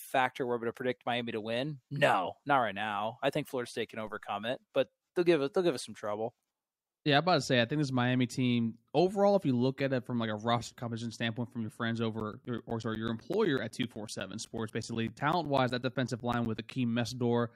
factor where to predict Miami to win? No, not right now. I think Florida State can overcome it, but they'll give it they'll give us some trouble. Yeah, I'm about to say, I think this Miami team overall, if you look at it from like a roster composition standpoint, from your friends over your, or sorry, your employer at two four seven Sports, basically talent wise, that defensive line with Akheem Mesidor,